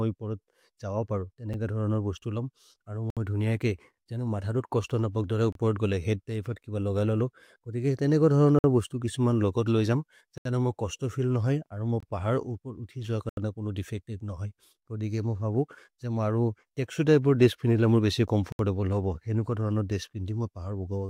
मोइ परत् छव परो, तेने क धरन बोस्तु लम्। अरो मोइ धुनिअ केइ, जने मथरोद् कसुतु न पक् दोर उपरत् गोले। हेत् तैफर् कीब लगेल लो, कोति केइ तेने क धरन बोस्तु, किसि मन् लोकत् लोए जम्। जने मोइ कसुतु फिल् नहि, अरो मोइ पहर् उपर् उथि जोअकर्न कोनो देफेच्त् नहि, तो दिगे मोइ फबु। जमे अरो, तेक्सु तैफर् देस्क् पीनेल मोइ बसिय चोम्फोर्तब्ले होबो। हेनु क धरन देस्क् पीन्देइ मोइ पहर् उगव